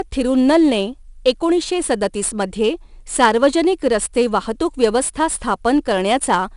थिरुन्नलने एकोणीसशे सदतीस मध्ये सार्वजनिक रस्ते वाहतूक व्यवस्था स्थापन करण्याचा